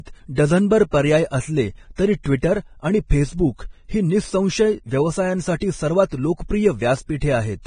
डझनभर पर्याय असले तरी ट्विटर आणि फेसबुक ही निःसंशय व्यवसायांसाठी सर्वात लोकप्रिय व्यासपीठे आहेत.